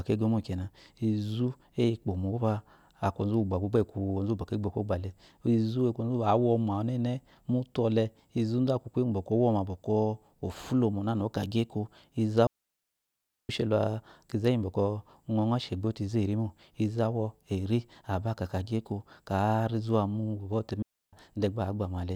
kego mo kyena ezu wu gba gbo kwogba le ozu aku ozuwu bɔkɔ awɔma ɔnɛnɛ bɔ ofulo mona okagyi ekoizu izu awɔ ewushe la kize gyibkɔ uyɔ əɔshi egbe te erimo izu awɔəshi egbe te eri mo izu awu mune eri abaakakagyi eko ka ari degba ari agbama le